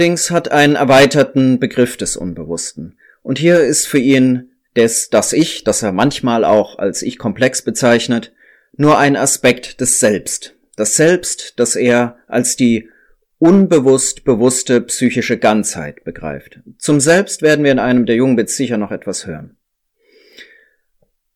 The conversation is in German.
allerdings hat einen erweiterten Begriff des Unbewussten. Und hier ist für ihn des das Ich, das er manchmal auch als Ich-Komplex bezeichnet, nur ein Aspekt des Selbst. Das Selbst, das er als die unbewusst bewusste psychische Ganzheit begreift. Zum Selbst werden wir in einem der Jungbits sicher noch etwas hören.